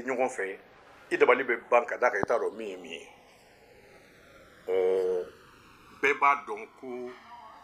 ɲɔgɔn fɛ i dabali bɛ ban ka da kan i t'a dɔn min ye min ye ɔ bɛɛ b'a dɔn ko